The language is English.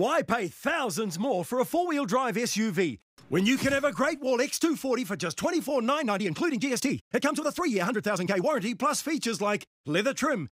Why pay thousands more for a four-wheel drive SUV when you can have a Great Wall X240 for just $24,990 including GST? It comes with a three-year 100,000k warranty plus features like leather trim,